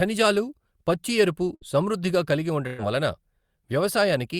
ఖనిజాలు, పచ్చి ఎరుపు సమృద్ధిగా కలిగి ఉండటం వలన వ్యవసాయానికి